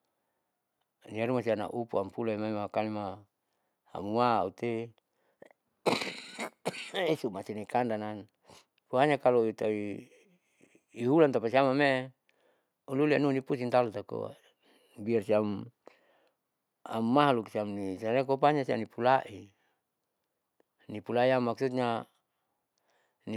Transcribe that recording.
iarumasiana upu ampulamaimakaima amwaaute sumatinekandan nam po hanya kaloita'i ihulan tapa siamame'e uliuli anuanipusiang tauta koa, biar siam ammahluk siamni siampokonya siamni pulai. nipulaiam maksudnya